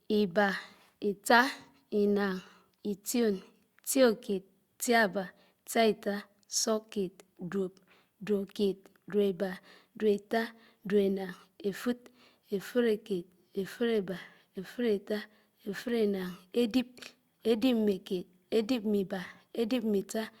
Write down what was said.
íbá ítá ínáñ ítíòn ítíókéd ítíábá ítíáítá úsúkéd dùób, dúóbébá dúóbétá dúóbénáń éfúd éfúdékéd éfúdébá éfúdétá éfúdénánáñ édíb édíbmékéd édíbméibá